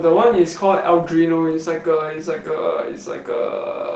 the one is call Arduino it's like a it's like a it's like a